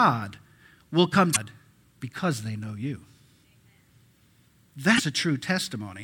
God will come because they know you. That's a true testimony